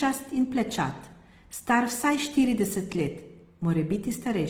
in plečat, star vsaj štirideset let, morebiti starejši.